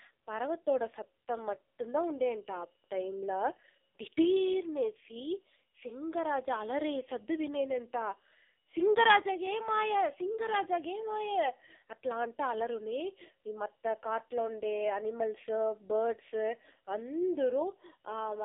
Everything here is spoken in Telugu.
పర్వతోడ సత్తం మట్టుందా ఉండేంట ఆ టైంలో దిటీర్నేసి సింగరాజా అలరే సద్దు వినేనంట సింగరాజాగే మాయ సింగరాజాగే మాయ అట్లా అంటే అలరుని ఈ మత్త కాట్లో ఉండే అనిమల్స్ బర్డ్స్ అందరూ ఆ